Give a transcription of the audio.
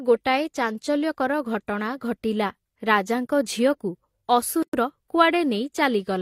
ଗୋଟାଏ ଚାଞ୍ଚଲ୍ୟକର ଘଟଣା ଘଟିଲା, ରାଜାଙ୍କ ଝିଅକୁ ଅସୁର କୁଆଡ଼େ ନେଇ ଚାଲିଗଲା